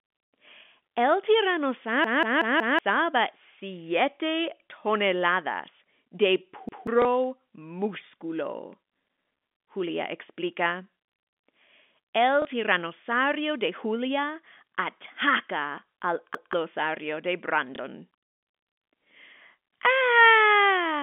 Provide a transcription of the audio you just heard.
El tiranosaurio pesaba siete toneladas de puro músculo. Julia explica. El tiranosaurio de Julia ataca al alosaurio de Brandon. ¡Ah!